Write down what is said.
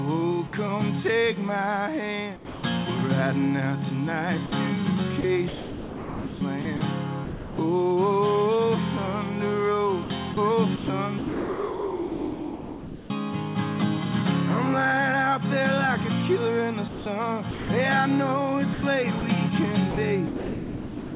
Oh, come take my hand. We're riding out tonight to case the promised land. Oh, Thunder Road, oh, Thunder Road. I'm lying out there like a killer in the sun. Yeah, I know it's late. We